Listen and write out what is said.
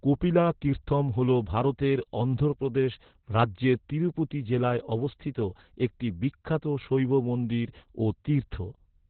কপিলা তীর্থম হল ভারতের অন্ধ্রপ্রদেশ রাজ্যের তিরুপতি জেলায় অবস্থিত একটি বিখ্যাত শৈব মন্দির ও তীর্থ।